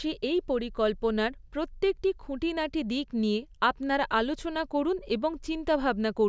এই পরিকল্পনার প্রত্যেকটি খুঁটিনাটি দিক নিয়ে আপনারা আলোচনা করুন এবং চিন্তাভাবনা